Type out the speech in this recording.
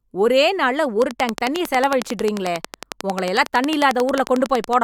ஒரே நாள்ள ஒரு டேங்க் தண்ணிய செலவழிச்சுடறீங்களே... உங்களயெல்லாம் தண்ணியில்லாத ஊர்ல கொண்டுபோய்